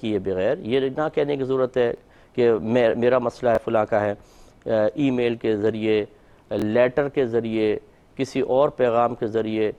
کیے بغیر یہ نہ کہنے کی ضرورت ہے کہ میرا مسئلہ ہے فلاں کا ہے ای میل کے ذریعے لیٹر کے ذریعے کسی اور پیغام کے ذریعے